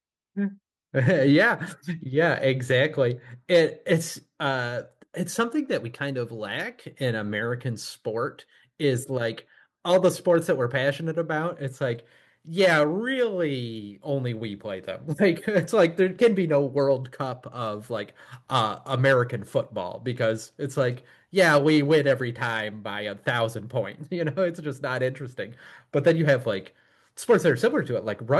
Yeah, yeah, exactly. It it's uh it's something that we kind of lack in American sport is like all the sports that we're passionate about, it's like, yeah, really only we play them. Like it's like there can be no World Cup of like uh American football because it's like, yeah, we win every time by a thousand points. You know, it's just not interesting. But then you have like sports that are similar to it, like